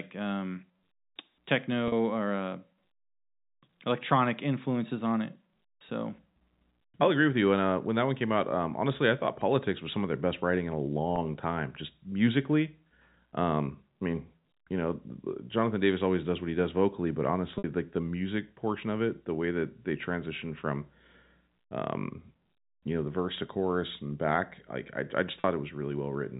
like, um, techno or uh, electronic influences on it. So I'll agree with you. And uh, when that one came out, um, honestly, I thought politics was some of their best writing in a long time. Just musically, um, I mean, you know, Jonathan Davis always does what he does vocally, but honestly, like the music portion of it, the way that they transition from, um, you know, the verse to chorus and back, like I, I just thought it was really well written.